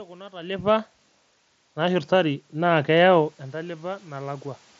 kuna talipa nashurtari naa keyau entalipa nalakwa